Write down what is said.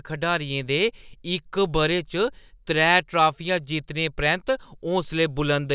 खडारियें दे इक बʼरे च त्रै ट्राफियां जित्तने परैंत्त हौसले बुलंद